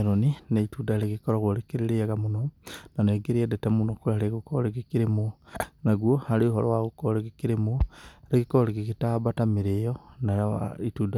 melon nĩ itunda rĩgĩkoragwo rĩkĩrĩ rĩega mũno, na ngĩrĩendete mũno kũrĩa rĩgũkorwo rĩgĩkĩrĩmwo. Naguo, harĩ ũhoro wa gũkorwo rĩgĩkĩrĩmwo, rĩgĩkoragwo rĩgĩgĩtamba ta mĩrĩĩo, nayo itunda